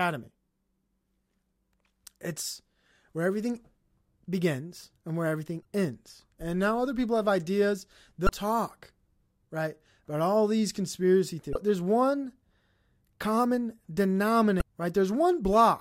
Academy. It's where everything begins and where everything ends. And now other people have ideas. They'll, talk, right? about all these conspiracy theories. there's one common denominator, right? There's one block